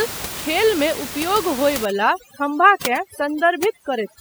खेलमे उपयोग होयवला खम्भाकेँ सन्दर्भित करैत